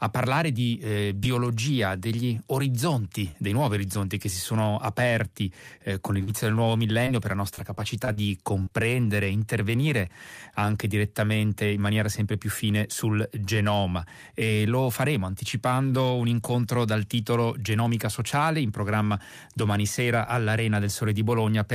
a parlare di eh, biologia degli orizzonti, dei nuovi orizzonti che si sono aperti eh, con l'inizio del nuovo millennio per la nostra capacità di comprendere, intervenire anche direttamente in maniera sempre più fine sul genoma. E lo faremo anticipando un incontro dal titolo Genomica sociale in programma domani sera all'Arena del Sole di Bologna per